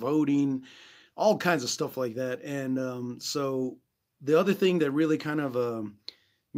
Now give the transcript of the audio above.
voting, all kinds of stuff like that. And um, so the other thing that really kind of um,